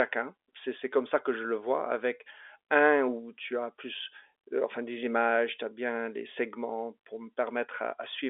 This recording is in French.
chacun. C'est comme ça que je le vois, avec un où tu as plus euh, enfin des images, tu as bien des segments pour me permettre à, suivre